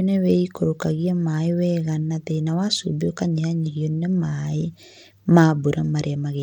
nĩwĩikũrũkagia maaĩ wega na thĩna wa cumbĩ ũkanyihanyihĩonĩ na maĩ ma mbura marĩa